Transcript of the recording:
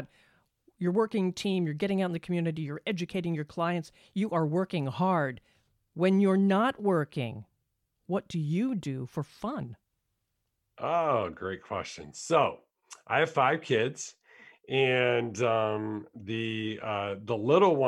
you're working team, you're getting out in the community, you're educating your clients, you are working hard. When you're not working, what do you do for fun? Oh, great question. So I have five kids, and um, the uh, the little